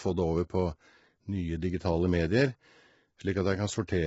få det over på nye digitale medier slik at jeg kan sortere